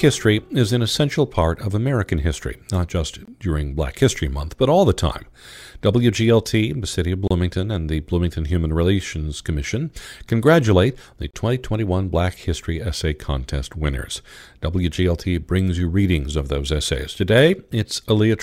history is an essential part of American history, not just during Black History Month, but all the time. WGLT, the City of Bloomington, and the Bloomington Human Relations Commission congratulate the 2021 Black History Essay Contest winners. WGLT brings you readings of those essays. Today, it's Aaliyah